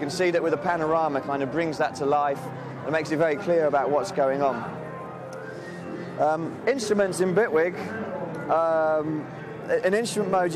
can see that with a panorama kind of brings that to life and makes it very clear about what's going on. Um, instruments in Bitwig, um, in instrument mode,